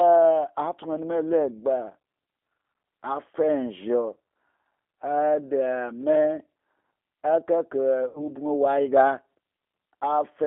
atsoh numuhe aluesha a fa arizho ademew akaka obon wo ayga, a fa